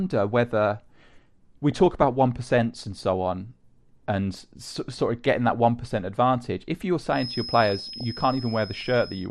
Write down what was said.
wonder whether we talk about one percents and so on, and so, sort of getting that one percent advantage. If you're saying to your players, you can't even wear the shirt that you